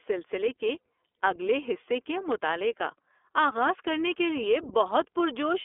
سلسلے کے اگلے حصے کے مطالعے کا آغاز کرنے کے لیے بہت پُر جوش